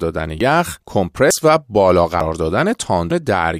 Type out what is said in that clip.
دادن یخ، کمپرس و بالا قرار دادن تاندون درگیر